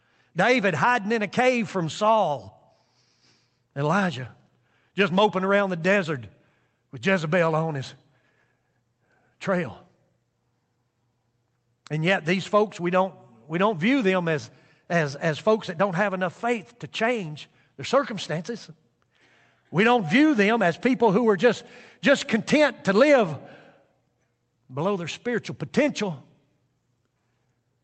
David hiding in a cave from Saul. Elijah just moping around the desert with Jezebel on his trail. And yet, these folks, we don't, we don't view them as as, as folks that don't have enough faith to change their circumstances. We don't view them as people who are just, just content to live below their spiritual potential.